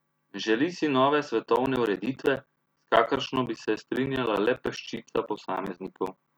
Želi si nove svetovne ureditve, s kakršno bi se strinjala le peščica posameznikov.